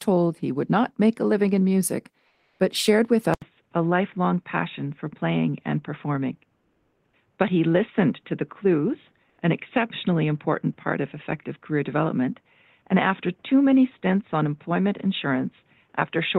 told he would not make a living in music, but shared with us a lifelong passion for playing and performing. But he listened to the clues, an exceptionally important part of effective career development, and after too many stints on employment insurance, after short